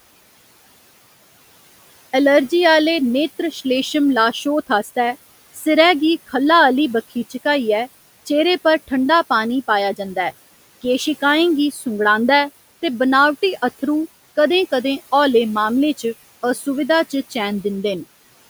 Allergy आह्‌‌‌ले नेत्रश्लेश्म लाशोथ आस्तै, सिरै गी ख'ल्लाआह्‌ली बक्खी झुकाइयै चेह्‌रे उप्पर ठंडा पानी पाएया जंदा ऐ, केशिकाएं गी सुंगड़ादा ऐ, ते बनावटी अत्थरू कदें कदें हौले मामलें च असुविधा च चैन दिंदे न।